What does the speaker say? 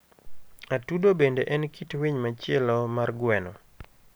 Atudobende en kit winy machielo mar gweno.